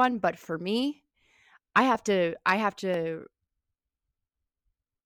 but for me, I have to I have to